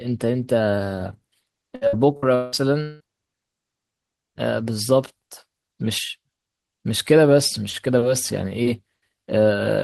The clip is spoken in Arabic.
انت انت آه، بكرة مثلا آه، بالظبط مش مش كده بس مش كده بس يعني ايه آه،